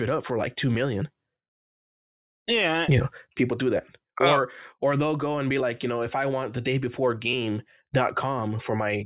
it up for like two million. Yeah. You know, people do that. Or or they'll go and be like, you know, if I want the day before game com for my